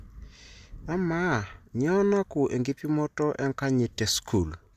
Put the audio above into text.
Ama, nyoo naku enkipimoto enkanyit te sukul?